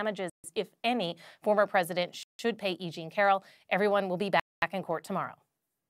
damages, if any, former president should pay E. Jean Carroll. Everyone will be back in court tomorrow.